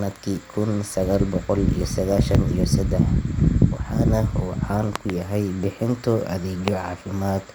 sanadkii kun sagaal boqol iyo sagaashan iyo saddex, waxaana uu caan ku yahay bixinta adeegyo caafimaad